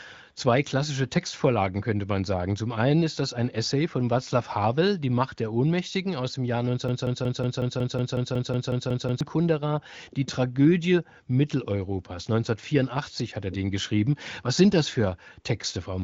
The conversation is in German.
zwei klassische Textvorlagen, könnte man sagen. Zum einen ist das ein Essay von Václav Havel, Die Macht der Ohnmächtigen aus dem Jahr 1978, Kundera, Die Tragödie Mitteleuropas. 1984 hat er den geschrieben. Was sind das für Texte, Frau